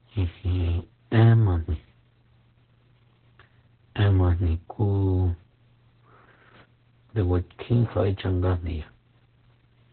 én majni én majni ku nde kua tjin kja'echa ngajniya